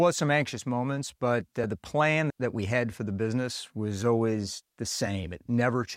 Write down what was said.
was some anxious moments, but uh, the plan that we had for the business was always the same. It never